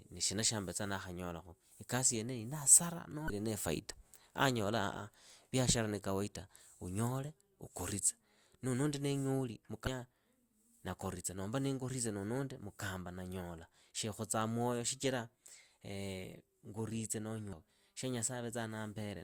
nishina shyambetsa ndakhanyolakhu. ikasi yene ili na hasara noho ili na ifaita. Anyola ah, viashara ni kawaita, unyole ikoritse. Nunu ninyoli mukamba manya ndakoritsa nomba ningoritse nundi mukamba ndanyola. Shikhutsaa mwoyo shichira ngoritse noho nyoli tawe, shya nyasaye avetsaa naambele